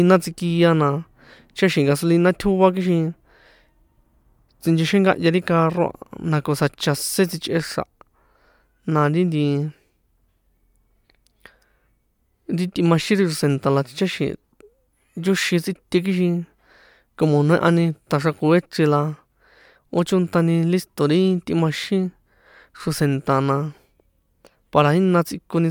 tsikia na ticháxi̱n gasolina tjóá kixin tsinchexenkahya ri carro a, na ko tsjacha sé sichꞌe xra̱, na ri nti ri tꞌimaxin ri xro̱senta la ticháxi̱n yóxin tsꞌite kixin como noehani taxrakoe chrin la ó chónṭani listo̱ ri tꞌimaxin xro̱senṭa̱, na para jína tsꞌikoni